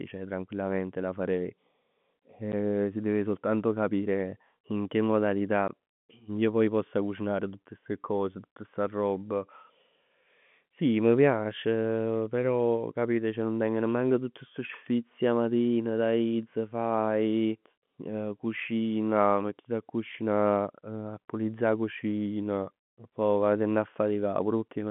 ceh tranquillamente la farei. Si deve soltanto capire in che modalità io poi possa cucinare tutt sti cos, tutt sta roba. Si m' piac, però capì nun teng manc tutt stu sfizio 'a matin. T'aiz, faje, cucina. Miett a cucinà. Appulizz 'a cucina. Poj vavatenn a faticà. Pur pecchè ij